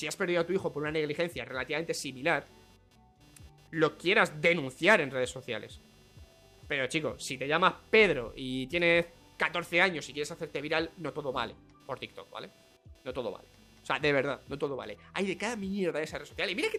has perdido a tu hijo por una negligencia relativamente similar, lo quieras denunciar en redes sociales. Pero chicos, si te llamas Pedro y tienes 14 años y quieres hacerte viral, no todo vale por TikTok, ¿vale? No todo vale sea, de verdad, no todo vale. Hay de cada mierda esa red social. Y mira que